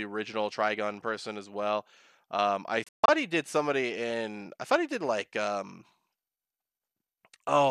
original Trigun person as well. Um, I thought he did somebody in. I thought he did like. Um, oh